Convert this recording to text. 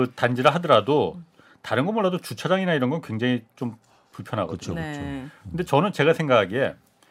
단지라 하더라도 음. 다른 거 몰라도 주차장이나 이런 건 굉장히 좀 불편하거든요. 그렇죠, 그렇죠. 네. 근데 저는 제가 생각하기에